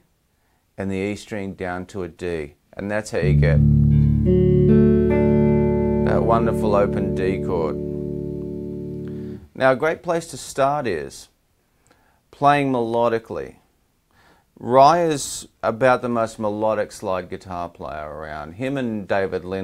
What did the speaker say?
and the E string down to a D. And that's how you get that wonderful open D chord. Now a great place to start is playing melodically. Ry is about the most melodic slide guitar player around. Him and David